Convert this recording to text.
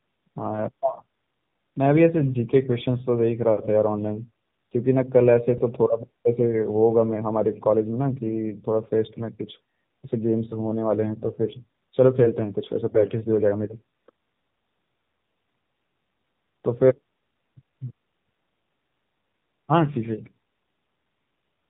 हाँ यार हाँ। मैं भी ऐसे जीके क्वेश्चंस तो देख रहा था यार ऑनलाइन क्योंकि ना कल ऐसे तो थोड़ा बहुत ऐसे होगा मैं हमारे कॉलेज में ना कि थोड़ा फेस्ट में कुछ ऐसे गेम्स होने वाले हैं तो फिर चलो खेलते हैं कुछ ऐसे प्रैक्टिस भी हो जाएगा मेरा तो फिर हाँ किसी